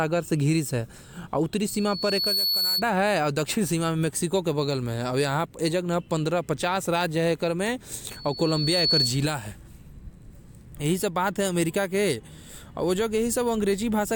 से घिरिस है। एकर उत्तरी सीमा म कनाडा देश हवे अउ दक्षिण सीमा म मेक्सिको हवे। एकर राजधानी कॉलोम्बिया